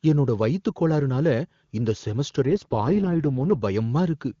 என்னோட வயித்துக் கோளாறுனால இந்த செமஸ்டரே ஸ்பாயில் ஆயிடுமோன்னு பயமா இருக்கு.